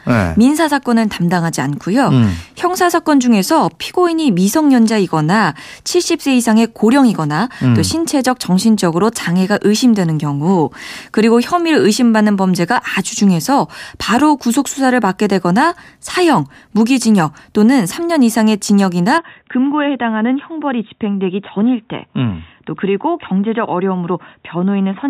예. 민사 사건은 담당하지 않고요. 음. 형사 사건 중에서 피고인이 미성년자이거나 70세 이상의 고령이거나 음. 또 신체적 정신적으로 장애가 의심되는 경우 그리고 혐의를 의심받는 범죄가 아주 중해서 바로 구속 수사를 받게 되거나 사형, 무기징역 또는 3년 이상의 징역이나 금고에 해당하는 형벌이 집행되기 전일 때 음. 또 그리고 경제적 어려움으로 변호인을